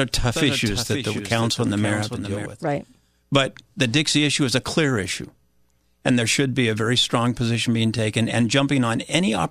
those are tough issues that the council and the mayor have to deal with. Right. But the Dixie issue is a clear issue, and there should be a very strong position being taken and jumping on any